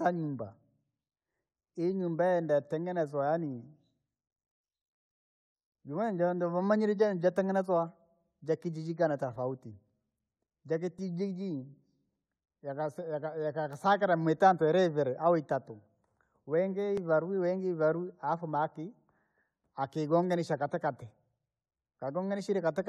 nyumba, inyumba yenda yotengenezwa yaani, woumanyire jee jentengenezwa jakijiji kana tofauti. Jakataijiji, jakasi jaka jakasakira mui itatu ili iviri, au itatu. Wingi ivaru wingi ivaru afu maa kii, akiigonganisha katikati, kaa gonganishe katikati!